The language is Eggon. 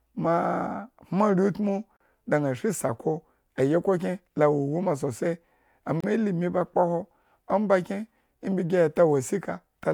mah hma are utmu dan shri sako ayikhrokyen la wo ewu ma sosai amma ilimi ba kpahwo omba kyenembiyi eta wosika ta